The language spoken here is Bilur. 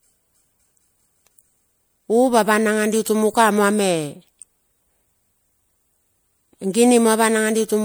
u va van nangadi tumuka muame, gini mua van nandi